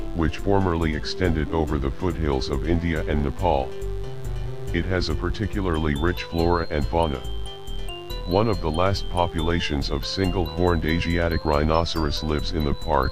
which formerly extended over the foothills of India and Nepal. It has a particularly rich flora and fauna. One of the last populations of single-horned Asiatic rhinoceros lives in the park,